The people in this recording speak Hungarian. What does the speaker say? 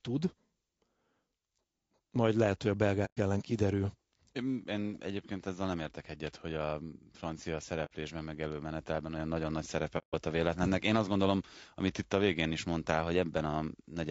tud, majd lehet, hogy a belgák ellen kiderül. Én, egyébként ezzel nem értek egyet, hogy a francia szereplésben, meg előmenetelben olyan nagyon nagy szerepe volt a véletlennek. Én azt gondolom, amit itt a végén is mondtál, hogy ebben a negyed